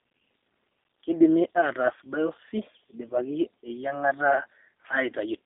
kindimi ataas biosy indipaki eyiangata aitayu